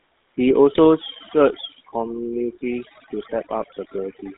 he also to step up securities